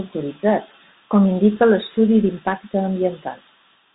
autoritzats, com indica l'estudi d'impacte ambiental.